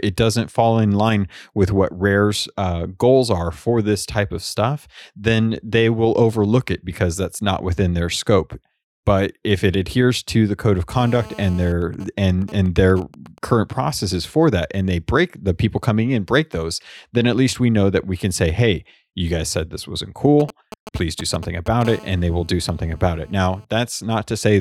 it doesn't fall in line with what Rare's uh, goals are for this type of stuff, then they will overlook it because that's not within their scope but if it adheres to the code of conduct and their and and their current processes for that and they break the people coming in break those then at least we know that we can say hey you guys said this wasn't cool please do something about it and they will do something about it now that's not to say